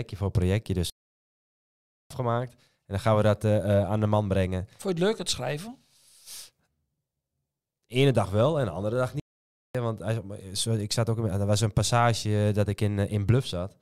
voor projectje. Dus afgemaakt. En dan gaan we dat eh, aan de man brengen. Vond je het leuk, het schrijven? ene dag wel en de andere dag niet Hè? Want ik zat ook, er was een passage eh, dat ik in, eh, in Bluff zat.